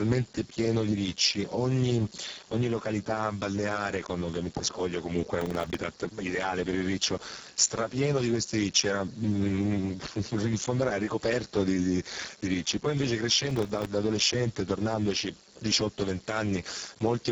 letteralmente pieno di ricci, ogni, ogni, località balneare con ovviamente scoglio comunque un habitat ideale per il riccio, strapieno di questi ricci, era, mm, il fondale era ricoperto di, di, di, ricci, poi invece crescendo da, da adolescente, tornandoci 18-20 anni, molti